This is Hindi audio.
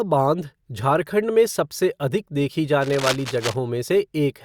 बाँध झारखंड में सबसे अधिक देखी जाने वाली जगहों में से एक